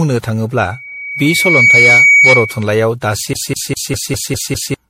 बुंनु थाङोब्ला बी सलन्थाइया बर थुनलाइयाव दासिम